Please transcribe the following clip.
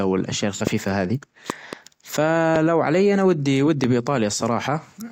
والاشياء الخفيفة هذي فلو علي انا ودي ودي بايطاليا الصراحة